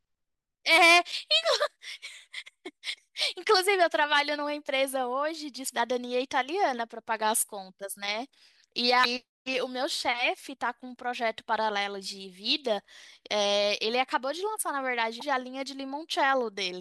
É, Inclusive, eu trabalho numa empresa hoje de cidadania italiana para pagar as contas, né? E aí, o meu chefe tá com um projeto paralelo de vida. É, ele acabou de lançar, na verdade, hoje a linha de limoncello dele.